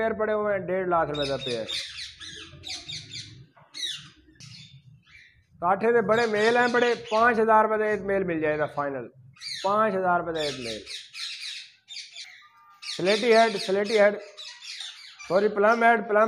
पेड़ पड़े हुए हैं डेढ़ लाख रुपये का पेड़ साठे के बड़े मेल हैं बड़े पाँच हज़ार रुपये का एक मेल मिल जाएगा फाइनल पाँच हज़ार रुपये का एक मेल स्लेटी हेड स्लेटी head sorry plum head plum